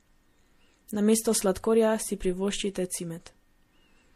Namesto sladkorja si privoščite cimet.